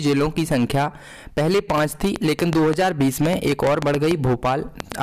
जेलों की संख्या पहले पाँच थी लेकिन 2020 में एक और बढ़ गई भोपाल